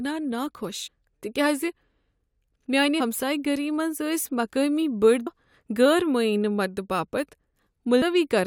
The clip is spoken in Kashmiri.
ہناہ ناخۄش تکیازِ میانِہ ہمسایہ گٔری منٛز ٲسۍ مقٲمی بٔڈۍ غیر معینہ مدتباپت ملتوی کرنہٕ